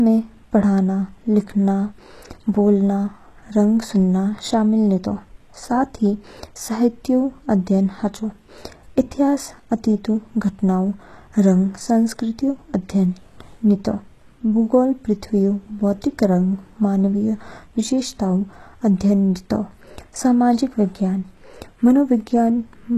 पढ़ना, लिखना, बोलना रंग सुनना शामिल नितो, साथ ही साहित्यऊ अध्ययन हाचो। इतिहासअतीतऊ घटनाऊ रंग संस्कृतियों अध्ययन नितो। भूगोल पृथ्वीऊ भौतिक रंग मानवीय विशेषताऊ अध्ययन नितो। सामाजिक विज्ञान। मनोविज्ञान